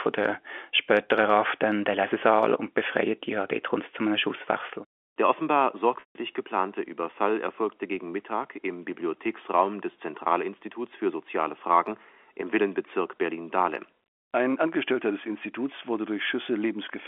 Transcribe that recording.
von der späteren RAF dann den Lesesaal und befreien die. Ja, dort kommt es zu einem Schusswechsel. Der offenbar sorgfältig geplante Überfall erfolgte gegen Mittag im Bibliotheksraum des Zentralinstituts für soziale Fragen im Villenbezirk Berlin-Dahlem. Ein Angestellter des Instituts wurde durch Schüsse lebensgefährlich